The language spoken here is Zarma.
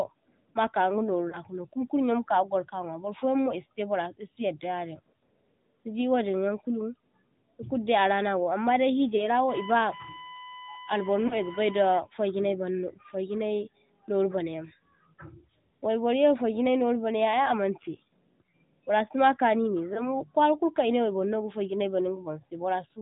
maka inga norora kano kuma kur’yo maka gwarka nwa, burfoyanmo e sitai burra e siyarda yadin nidi wadinyaŋ kulu kuddai arano ago amma hijairawo e’ba alburno e’gabai da fai’jinai barno fai’jinai noru banayaŋ. Waiburmayai fai’jinai noru banayaŋ ay amantai burra simakanimai zama kwara kulu kan enai waiburno fai’jinai bana inga bonsai burrasi